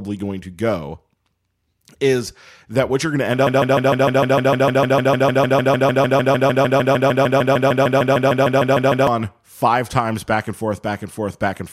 going to go is that what you're going to end up gone five times back and forth, back and forth, back and